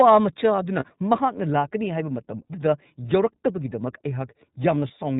ꯃꯆꯥ ꯑꯗꯨꯅ ꯃꯍꯥꯛꯅ ꯂꯥꯛꯀꯅꯤ ꯍꯥꯏꯕ ꯃꯇꯝ ꯑꯗꯨꯗ ꯌꯧꯔꯛꯇꯕꯒꯤꯗꯃꯛ ꯑꯩꯍꯥꯛ ꯌꯥꯝꯅ ꯁꯥꯎꯅꯤꯡꯉꯤ